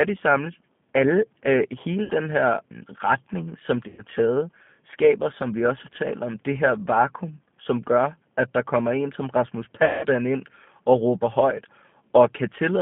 de samles? Alle, øh, hele den her retning, som det taget, skaber, som vi også har talt om, det her vakuum, som gør, at der kommer en som Rasmus Paludan ind og råber højt, og kan tillade